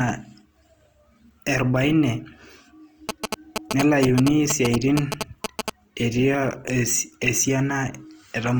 e 40 nelayuni siaaitin etii esiana e